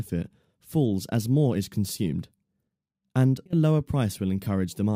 benefit falls as more is consumed, and a lower price will encourage